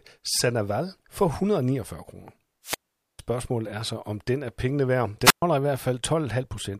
Sanaval for 149 kroner. Spørgsmålet er så, om den er pengene værd. holder i hvert fald 12,5 procent